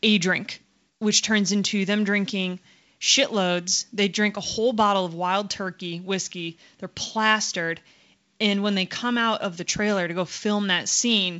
a drink, which turns into them drinking shitloads. They drink a whole bottle of wild turkey whiskey. They're plastered. And when they come out of the trailer to go film that scene,